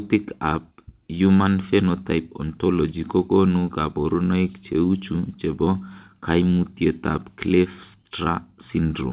Sirutikab Human Phenotype Ontology kokonu koborunoik cheuchu chebo koimutietab Kleefstra syndrom